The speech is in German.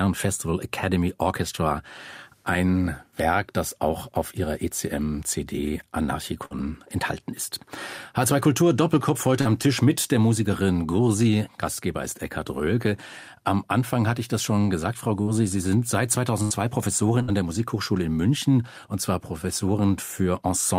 Festival Academy Orchestra, ein Werk, das auch auf ihrer ECM-CD Anarchikon enthalten ist. H2 Kultur Doppelkopf heute am Tisch mit der Musikerin Gursi. Gastgeber ist Eckhard Röhlke. Am Anfang hatte ich das schon gesagt, Frau Gursi. Sie sind seit 2002 Professorin an der Musikhochschule in München und zwar Professorin für Ensemble,